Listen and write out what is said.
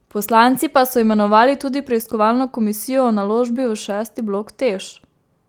Poslanci pa so imenovali tudi preiskovalno komisijo o naložbi v šesti blok Teš.